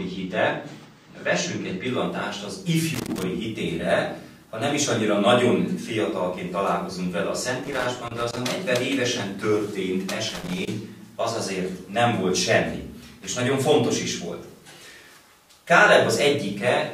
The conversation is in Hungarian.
hite, vessünk egy pillantást az ifjúkori hitére, ha nem is annyira nagyon fiatalként találkozunk vele a Szentírásban, de az a 40 évesen történt esemény, az azért nem volt semmi. És nagyon fontos is volt. Káleb az egyike